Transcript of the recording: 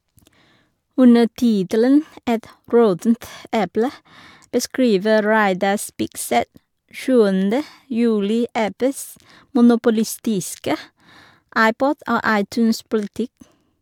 Under tittelen «Et råttent eple» beskriver Reidar Spigseth 7. juli Apples monopolistiske iPod- og iTunes-politikk.